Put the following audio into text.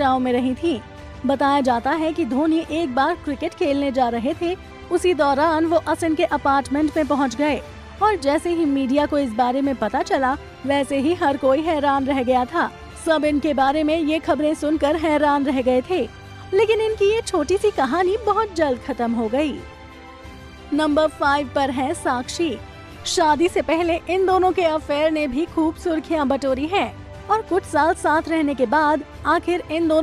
में रही थी बताया जाता है कि धोनी एक बार क्रिकेट खेलने जा रहे थे उसी दौरान वो असिन के अपार्टमेंट में पहुंच गए और जैसे ही मीडिया को इस बारे में पता चला वैसे ही हर कोई हैरान रह गया था सब इनके बारे में ये खबरें सुनकर हैरान रह गए थे लेकिन इनकी ये छोटी सी कहानी बहुत जल्द खत्म हो गई। नंबर फाइव पर है साक्षी शादी से पहले इन दोनों के अफेयर ने भी खूब सुर्खियां बटोरी है और कुछ साल साथ रहने के बाद आखिर इन दोनों